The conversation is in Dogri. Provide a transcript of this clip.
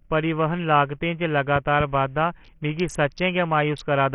परिवहन लागतें च लगातार बाद्धा मिगी सच्चें गै मायूस करा